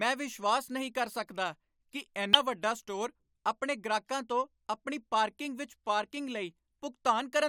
ਮੈਂ ਵਿਸ਼ਵਾਸ ਨਹੀਂ ਕਰ ਸਕਦਾ ਕਿ ਇੰਨਾ ਵੱਡਾ ਸਟੋਰ ਆਪਣੇ ਗ੍ਰਾਹਕਾਂ ਤੋਂ ਆਪਣੀ ਪਾਰਕਿੰਗ ਵਿੱਚ ਪਾਰਕਿੰਗ ਲਈ ਭੁਗਤਾਨ ਕਰਨ